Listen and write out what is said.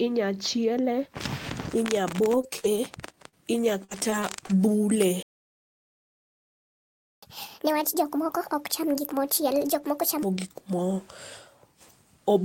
inyalo chiele, inyalo boke, inyalo kata bule niwach jok moko ok cham gik mochiel, jok moko chamo gik ma